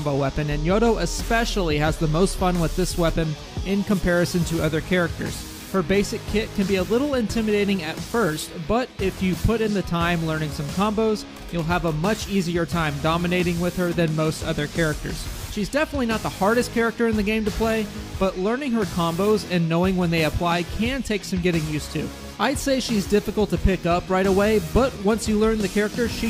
weapon, and Yoto especially has the most fun with this weapon in comparison to other characters. Her basic kit can be a little intimidating at first, but if you put in the time learning some combos, you'll have a much easier time dominating with her than most other characters. She's definitely not the hardest character in the game to play, but learning her combos and knowing when they apply can take some getting used to. I'd say she's difficult to pick up right away, but once you learn the character, she